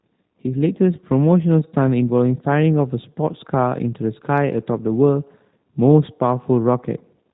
his latest promotional stunt involved firing off a sports car into the sky atop the world most powerful rocket